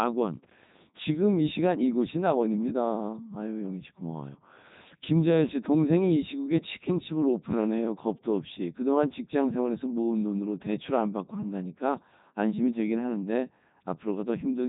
낙원. 지금 이 시간 이곳이 낙원입니다. 아유, 영희 씨 고마워요. 김자일 씨, 동생이 이 시국에 치킨집을 오픈하네요. 겁도 없이. 그동안 직장 생활에서 모은 돈으로 대출 안 받고 한다니까 안심이 되긴 하는데 앞으로가 더